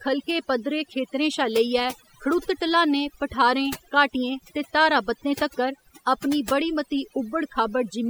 ख'लके, पद्धरे खेतरें शा लेइयै खड़ुत्त ढलानें, पठारें, घाटियें ते धारा बत्तें तक्कर अपनी बड़ी मती उब्बड़ खाब्बड़